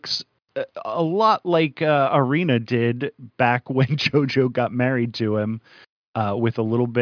uh, a lot like uh, Erina did back when JoJo got married to him, uh, with a little bit